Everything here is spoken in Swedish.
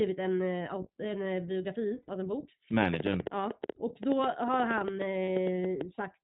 skrivit en, eh, en eh, biografi, alltså en bok. Managern? Ja. Och då har han eh, sagt,